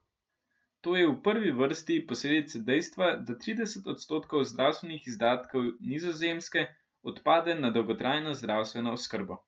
To je v prvi vrsti posledica dejstva, da trideset odstotkov zdravstvenih izdatkov Nizozemske odpade na dolgotrajno zdravstveno oskrbo.